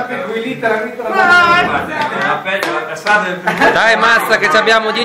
dai, dai, dai, mazza che abbiamo 10